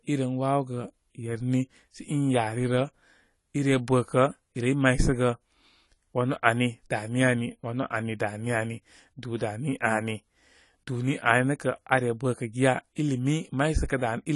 i ren wa wogə yerni in yari rə. Ire bəkə, rey may səgə, wanu ani dá ni ani wanu ani dá ni ani dú dá ni ani. Aú ni ani nə kə are bəkə giya ilimi may sə kə danə